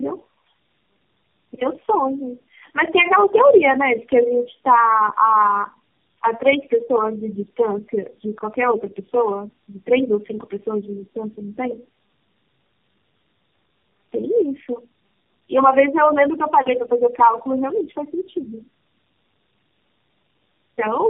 Meu sonho. Mas tem aquela teoria, né, de que a gente tá a, a três pessoas de distância de qualquer outra pessoa, de três ou cinco pessoas de distância, não tem? Tem isso. E uma vez eu lembro que eu parei pra fazer o cálculo e realmente faz sentido. Então,